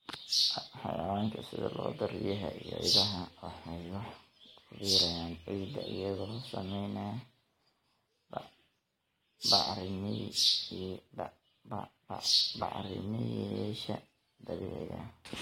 Xayawaanka sida lo'da, riyaha, iyo idaha waxay wax ku biiriyaan ciidda iyagoo samaynaya bacrimiyeyaasha dabiiciga ah.